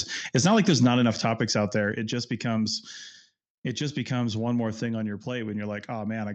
it's not like there's not enough topics out there. It just becomes it just becomes one more thing on your plate when you're like, "Oh man, I